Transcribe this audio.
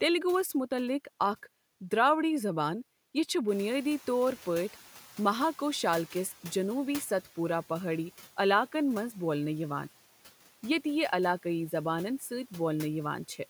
تیلگوس مُتعلق اکھ دراوڑی زبان، یہِ چھِ بنیٲدی طور پٲٹھۍ مہاکوشال کِس جنوبی ست پورہ پہٲڑی علاقن منٛز بولنہٕ یِوان، یَتہِ یہِ علاقٲئی زبانن سۭتۍ بولنہٕ یِوان چھٕ۔۔